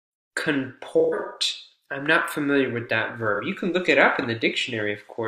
comport, I'm not familiar with that verb. You can look it up in the dictionary, of course.